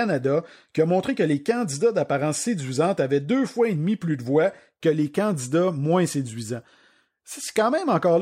Canada qui a montré que les candidats d'apparence séduisante avaient deux fois et demi plus de voix que les candidats moins séduisants c'est quand même encore